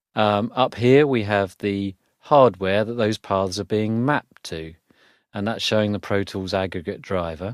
Um, up here we have the hardware that those paths are being mapped to and that's showing the Pro Tools aggregate driver.